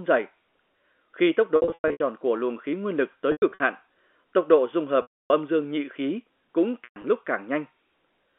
rẩy. Khi tốc độ xoay tròn của luồng khí nguyên lực tới cực hạn, tốc độ dung hợp âm dương nhị khí cũng càng lúc càng nhanh.